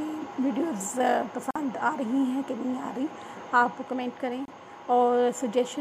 ये वीडियोस पसंद आ रही हैं कि नहीं आ रही आप कमेंट करें और सजेशन